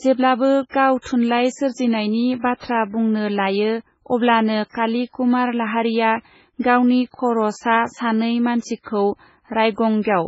जेब्लाबो गाव थुनलाइ सोरजिनायनि बाथ्रा बुंनो लायो अब्लानो काली कुमार लाहारीया गावनि खर सा सानै मानसिखौ रायगंग्याव.